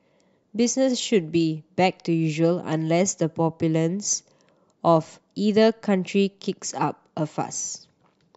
business should be back to usual unless the populace of either country kicks up a fuss